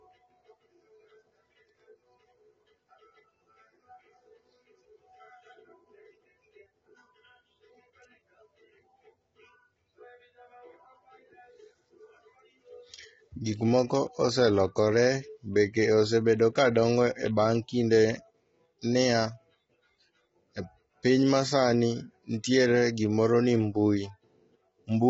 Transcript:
Gik moko oselokore. Be osebedo ka dongo e bang' kinde ni yaa, e piny masani, ntiere gimoro ni mbui.